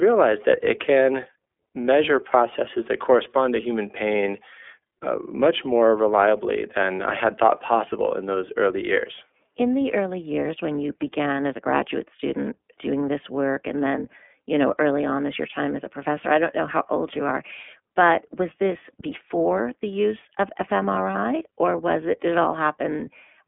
realized that it can measure processes that correspond to human pain uh, much more reliably than I had thought possible in those early years. In the early years, when you began as a graduate student doing this work, and then, you know, early on as your time as a professor, I don't know how old you are, but was this before the use of fMRI or was it, did it all happen